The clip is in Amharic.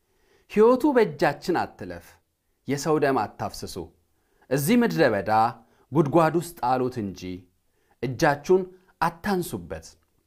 ሕይወቱ በእጃችን አትለፍ፣ የሰው ደም አታፍስሱ። እዚህ ምድረ በዳ ጉድጓድ ውስጥ ጣሉት እንጂ እጃችሁን አታንሱበት።